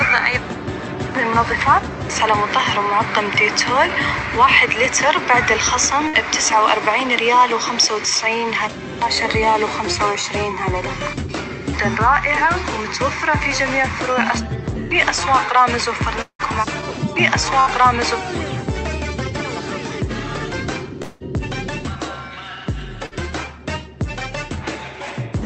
عرض أيضا المنظفة على مطهر معقم ديتول واحد لتر بعد الخصم ب وأربعين ريال وخمسة وتسعين 12 ريال وخمسة وعشرين هللة جدا رائعة ومتوفرة في جميع فروع في أسواق رامز وفرنا لكم في أسواق رامز وفرنا